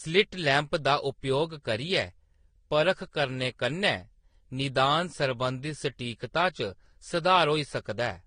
Slit lamp दा उपयोग करियै परख करने कन्नै निदान सरबंधी ​​सटीकता च सधार होई सकदा ऐ।